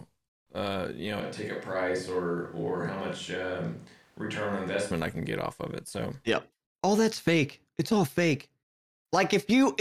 uh, you know, a ticket price or or how much um, return on investment I can get off of it. So Yep. All oh, that's fake. It's all fake. Like if you